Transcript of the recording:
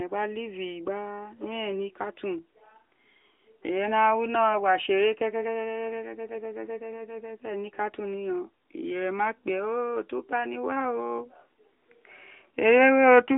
tí a gba gba ren ní katy eyi ene wa wino gba tsi éré ke ke ke ke ke ke ke ke ní katu ní yon iyere ma kpi éè o tu pani wa óò ere óò